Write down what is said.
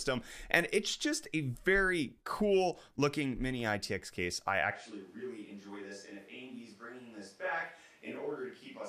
system, and it's just a very cool cool looking mini ITX case. I actually really enjoy this. And if AMD's bringing this back in order to keep us